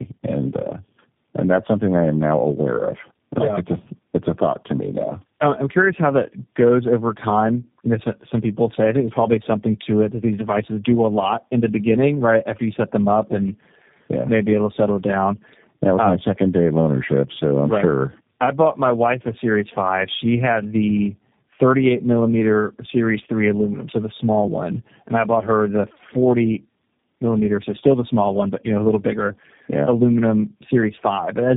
and uh, and that's something I am now aware of. Like yeah. it's a th- it's a thought to me now. Um, I'm curious how that goes over time. You know, so, some people say I think there's probably something to it that these devices do a lot in the beginning, right after you set them up, and yeah. maybe it'll settle down. That was uh, my second day of ownership, so I'm right. sure. I bought my wife a Series Five. She had the 38 millimeter Series Three aluminum, so the small one, and I bought her the 40 millimeter, so still the small one, but you know a little bigger yeah. aluminum Series Five as